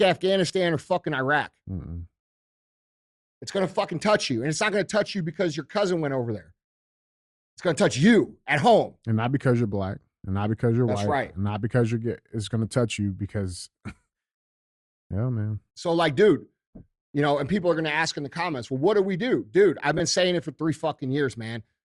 Afghanistan or fucking Iraq. mm it's going to fucking touch you. And it's not going to touch you because your cousin went over there. It's going to touch you at home. And not because you're black, and not because you're That's white. right. And not because you're gay. It's going to touch you because, yeah, man. So, like, dude, you know, and people are going to ask in the comments, well, what do we do? Dude, I've been saying it for three fucking years, man.